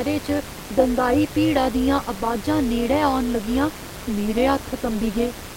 च दंगाई भीड़ा दियां अबाजां नेड़ै औन लगियां, मेरे हत्थ कंबी गे।